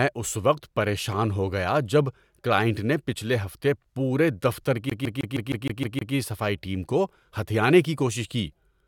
اس وقت پریشان ہو گیا جب کلائنٹ نے پچھلے ہفتے پورے دفتر کی صفائی ٹیم کو ہتھیانے کی کوشش کی۔